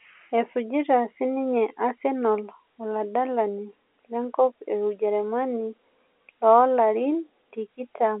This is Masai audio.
Esujita sinye asenal oladalani lenkop e ujerumani loo larin tikitam